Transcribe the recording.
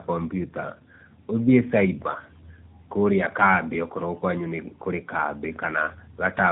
kompyuta ũthiĩ caiba, kũrĩa kambĩ akorwo kwanyu nĩ kũrĩ kambĩ kana gataũni